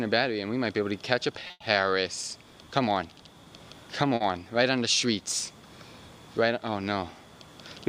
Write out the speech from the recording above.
of battery and we might be able to catch a Paras. Come on. Come on. Right on the streets. Right on, oh no. Wait,